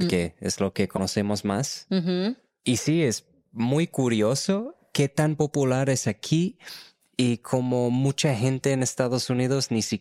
porque mm. es lo que conocemos más. Y sí, es muy curioso qué tan popular es aquí y como mucha gente en Estados Unidos ni